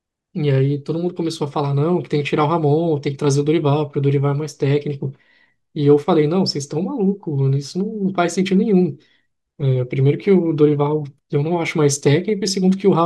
e aí todo mundo começou a falar, não, que tem que tirar o Ramon, tem que trazer o Dorival, porque o Dorival é mais técnico. E eu falei, não, vocês estão malucos, mano, isso não faz sentido nenhum. É, primeiro que o Dorival eu não acho mais técnico, e segundo que o